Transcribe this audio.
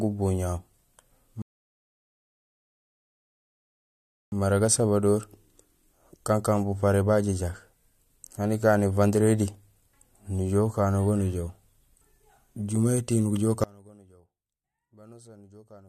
gubuñahoom mara gasabadoor kankaan buparé bajajaak, hani kané Vendredi, nujuhé ukano go nujoow. Juma étiiŋ nujuhé ukano